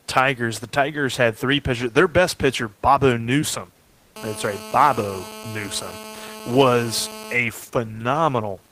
Tigers. The Tigers had three pitchers. Their best pitcher, Bobo Newsom, uh, sorry, Bobo Newsom, was a phenomenal